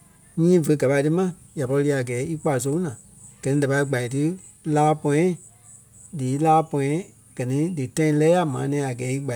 nyii fé gapai ti ma ya pɔri lii a gɛɛ í kpa soŋ naa. Gɛ ni da pâi gba ti láa pɔ̃yɛ dí ílaa pɔ̃yɛ gɛ ni dí tãi lɛ́ ya maa nɛ̃ɛ a gɛɛ í gba